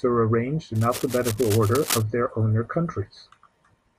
are arranged in alphabetical order of their owner countries.